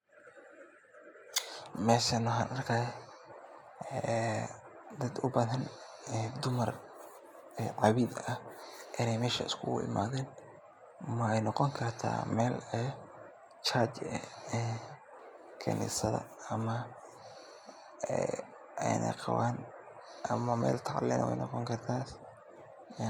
Meeshan waxaan arkaaya dad ubadan dumar cabiid ah inaay meesha is kuugu imaaden, waxaay noqon kartaa meel khanisad ah ama aayna qabaan